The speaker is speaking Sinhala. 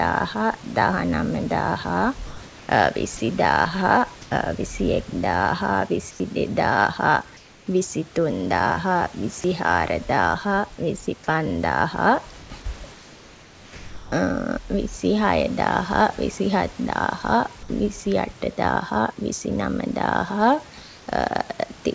දාහ, දහනම දාහ, විසි දාහ, විසි එක් දාහ, විසි දෙදාහ, විසි තුන් දාහ, විසි හාර දාහ, විසි පන් දාහ, විසි හය දාහ, විසි අට දාහ, විසි නම දාහ, තිස්